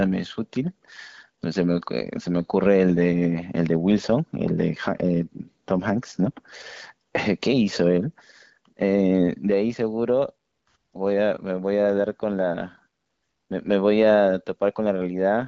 me es útil. Entonces se me, ocu- se me ocurre el de, el de Wilson, el de Ha- eh, Tom Hanks, ¿no? ¿Qué hizo él? Eh, de ahí seguro voy a, me voy a dar con la, me, me voy a topar con la realidad